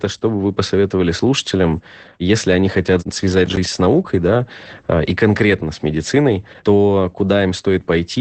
что бы вы посоветовали слушателям, если они хотят связать жизнь с наукой, да, а, и конкретно с медициной, то куда им стоит пойти,